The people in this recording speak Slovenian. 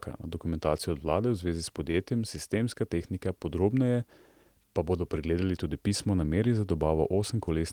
na dokumentacijo od vlade v zvezi s podjetjem Sistemska tehnika, podrobneje pa bodo pregledali tudi pismo o nameri za dobavo osemkolesnih